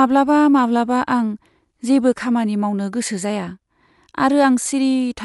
माब्लाबा माब्लाबा आं जेबो खामानि मावनो गोसो जाया आरो आं सिरि